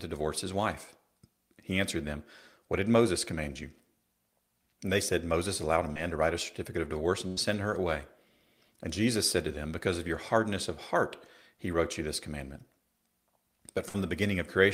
to divorce his wife? He answered them, What did Moses command you? And they said, Moses allowed a man to write a certificate of divorce and to send her away. And Jesus said to them, Because of your hardness of heart, he wrote you this commandment. But from the beginning of creation,